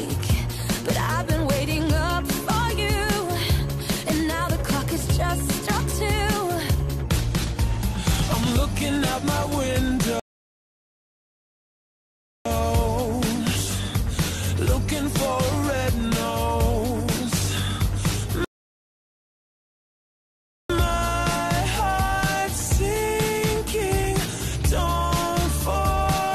but I've been waiting up for you, and now the clock just struck two. I'm looking out my looking for.